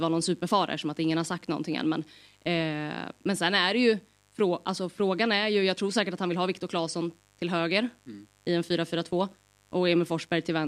vara någon superfara eftersom att ingen har sagt någonting än. Men, eh, men sen är det ju, frå, alltså, frågan är ju, jag tror säkert att han vill ha Viktor Claesson till höger mm. i en 4-4-2 och Emil Forsberg till